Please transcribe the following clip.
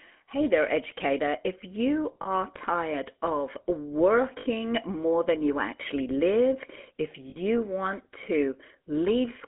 Hey there, educator. If you are tired of working more than you actually live, if you want to leave